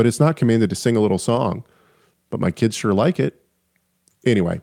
it's not commanded to sing a little song. But my kids sure like it. Anyway,